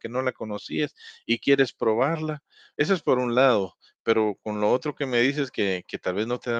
que no la conocías y quieres probarla. Eso es por un lado, pero con lo otro que me dices que, que tal vez no te dan